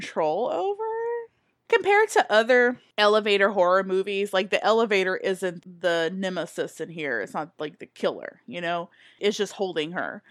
control over. Compared to other elevator horror movies, like the elevator isn't the nemesis in here. It's not like the killer, you know? It's just holding her.